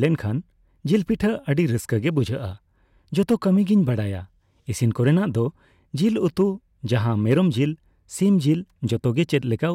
ᱦᱮᱡᱞᱮᱱᱠᱷᱟᱱ ᱡᱤᱞᱯᱤᱴᱷᱟᱹ ᱟᱹᱰᱤ ᱨᱟᱹᱥᱠᱟᱹᱜᱮ ᱵᱩᱡᱷᱟᱹᱜᱼᱟ ᱡᱚᱛᱚ ᱠᱟᱹᱢᱤᱜᱤᱧ ᱵᱟᱲᱟᱭᱟ ᱤᱥᱤᱱ ᱠᱚᱨᱮᱟᱜ ᱫᱚ ᱡᱮᱞ ᱩᱛᱩᱠᱚ ᱡᱟᱦᱟᱸ ᱢᱮᱨᱚᱢ ᱡᱮᱞ ᱥᱤᱢᱡᱮᱞ ᱡᱷᱚᱛᱚᱜᱮ ᱪᱮᱫᱞᱮᱠᱟ